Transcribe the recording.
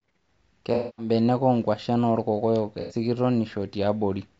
Keeta mbenek oo kwashen oo ilkokoyo esikitonisho tiabori